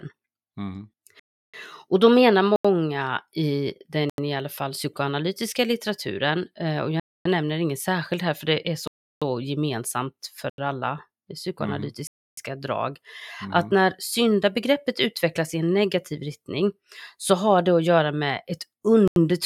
Mm. Och då menar många i den i alla fall psykoanalytiska litteraturen, eh, och jag nämner ingen särskild här för det är så gemensamt för alla mm. psykoanalytiska mm. drag, mm. att när syndabegreppet utvecklas i en negativ riktning så har det att göra med ett